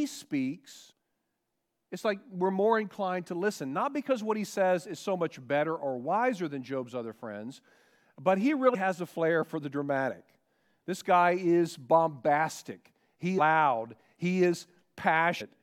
speaks, it's like we're more inclined to listen, not because what he says is so much better or wiser than Job's other friends, but he really has a flair for the dramatic. This guy is bombastic, he loud, he is passionate.